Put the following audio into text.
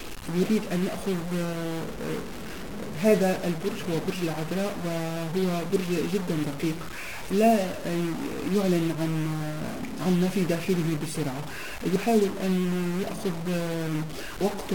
يريد أن يأخذ آه، آه، هذا البرج هو برج العذراء وهو برج جدا دقيق لا يعلن عن عن ما في داخله بسرعه يحاول ان ياخذ وقت